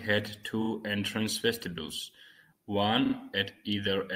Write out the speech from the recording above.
had two entrance vestibules, one at either